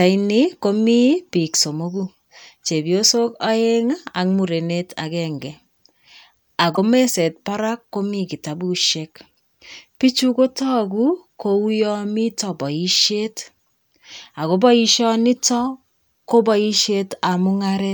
pichaini komi biik somogu. Chepyosok oeng' ak murenet agenge. Ago meset barak ko mi kitabusiek. Bichu ko tagu ko uyon mito boisiet. Ago boisionito, ko boisietab mung'aret.